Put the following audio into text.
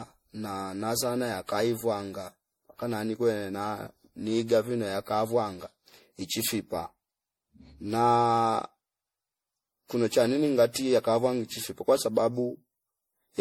na- nazane aka ivwanga mpaka nani kwena nigavino yaka vwanga ichi fipa na kuno chanini ngati yaka vwang ichi fipa kwasababu